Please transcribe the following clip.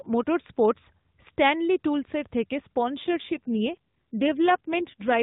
Motorsports Stanley টুলসের থেকে sponsorship নিয়ে ডেভেলপমেন্ট ড্রাইভার